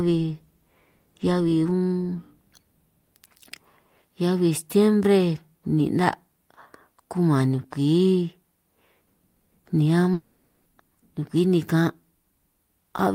heabi heabi unnn heabi stiembre ni 'na' kuman nukuíi ni aman' nukwi nikan', a'bi